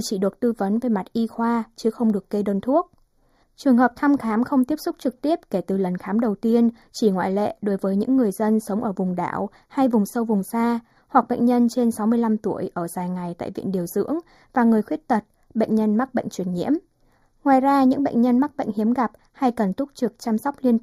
chỉ được tư vấn về mặt y khoa chứ không được kê đơn thuốc. Trường hợp thăm khám không tiếp xúc trực tiếp kể từ lần khám đầu tiên chỉ ngoại lệ đối với những người dân sống ở vùng đảo hay vùng sâu vùng xa, hoặc bệnh nhân trên 65 tuổi ở dài ngày tại viện điều dưỡng và người khuyết tật, bệnh nhân mắc bệnh truyền nhiễm. Ngoài ra, những bệnh nhân mắc bệnh hiếm gặp hay cần túc trực chăm sóc liên